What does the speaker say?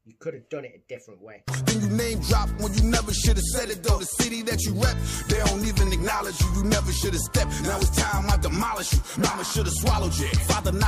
You could have done it a different way. Then you name drop when you never should have said it though. The city that you rep, they don't even acknowledge you. You never should have stepped. Now it's time I demolish you. Mama should have swallowed you. Father